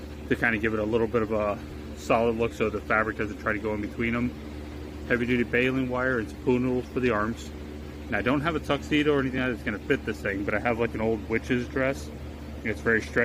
to kind of give it a little bit of a solid look so the fabric doesn't try to go in between them. Heavy duty baling wire and spoon noodles for the arms. Now I don't have a tuxedo or anything that's going to fit this thing, but I have like an old witch's dress, it's very